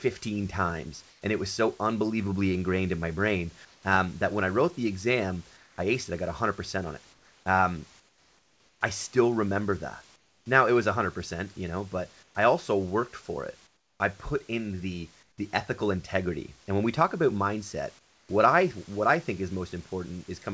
15 times and it was so unbelievably ingrained in my brain um, that when i wrote the exam i aced it i got 100% on it um, i still remember that now it was 100% you know but i also worked for it i put in the the ethical integrity. And when we talk about mindset, what I what I think is most important is coming